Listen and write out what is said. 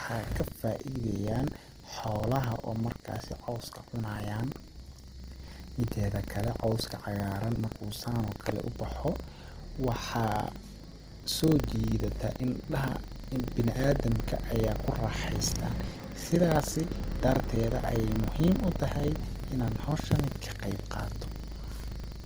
waxaa ka faaideyaan xoolaha oo markaasi cawska cunayaan ,mideeda kale cawska cagaaran markuu saan oo kale u baxo waxaa soo jiidata indhaha ,in bini adamka ayaa ku raaxeysta ,sidaasi darteeda ayeey muhiim u tahay inaan hawshani ka qeyb qaato.